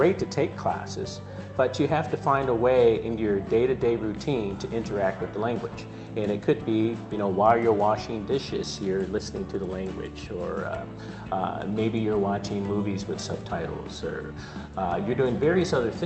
great to take classes, but you have to find a way in your day-to-day -day routine to interact with the language and it could be, you know, while you're washing dishes, you're listening to the language, or uh, uh, maybe you're watching movies with subtitles, or uh, you're doing various other